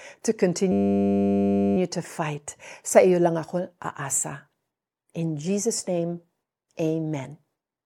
to continue to fight. Sa iyo lang ako aasa. In Jesus' name, amen.